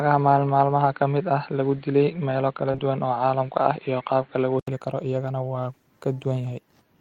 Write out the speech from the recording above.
Naagaha maalin maalmaha ka mid ah lagu dilay meelo kala duwan oo caalamka ah iyo qaabka lagu heli karo iyagana waa ka duwan yahay.